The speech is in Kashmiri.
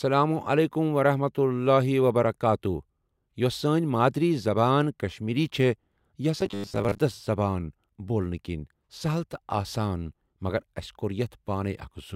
السلام عليكم ورحمة الله وبركاته یُس سٲنۍ مادوٗری زبان کشمیٖری چھےٚ یہِ ہسا چھےٚ زبردست زبان بولنہٕ کِنۍ سہل تہٕ آسان مگر اسہِ کوٚر یتھ پانے اکھ